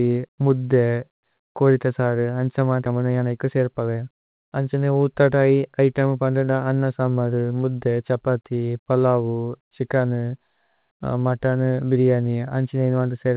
മുദ്ദേ, കോരിത। സാരു അന്ഛനേ ഇതേമു പന്ദ യാന ഇകു സിഏര്പവയു। അന്ഛനേ ഉതതയി ഇതേമു പന്ദന്ദ അന്നസമ്ബരു മുദ്ദേ। ഛപതി, പലവു, ഛികനു, മതന, ബിര്യനി, അന്ഛനേ। ഏന്നവന്ത